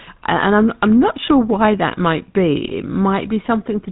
And I'm I'm not sure why that might be. It might be something to